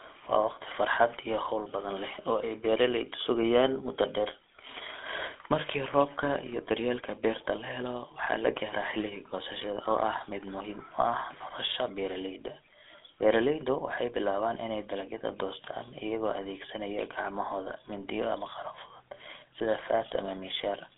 wa wagti farhat iyo xowl badan leh ay beraleyda sugayan muda deer, marki roobka iyo daryelka berta lahelo, waxa lagara hiigi gosashada o ah mid muxiim u ah xowsha beraleyda, beraleydu waxay bilaban inay dalagyada goystan ayago adegsanayo gacmahoda, mindiya ama qalabo sida faas ama mishaar,